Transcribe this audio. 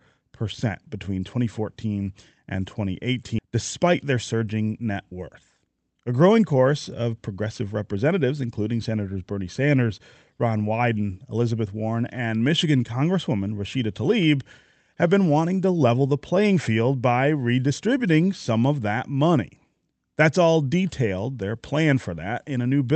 between 2014 and 2018, despite their surging net worth. A growing chorus of progressive representatives, including Senators Bernie Sanders, Ron Wyden, Elizabeth Warren, and Michigan Congresswoman Rashida Tlaib, have been wanting to level the playing field by redistributing some of that money. That's all detailed, their plan for that, in a new